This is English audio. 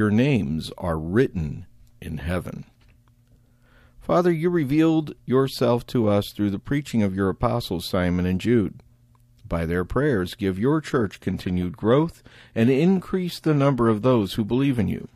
your names are written in heaven. Father, you revealed yourself to us through the preaching of your apostles Simon and Jude. By their prayers, give your church continued growth and increase the number of those who believe in you.